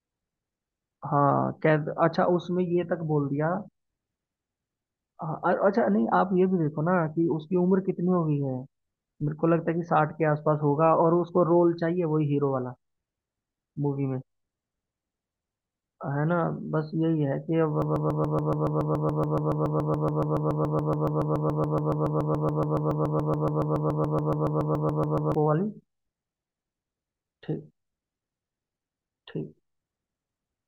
हाँ कैद अच्छा उसमें ये तक बोल दिया हाँ, अ- अच्छा नहीं आप ये भी देखो ना कि उसकी उम्र कितनी हो गई है मेरे को लगता है कि साठ के आसपास होगा और उसको रोल चाहिए वही हीरो वाला मूवी में है ना बस यही है कि अब वो वाली ठीक ठीक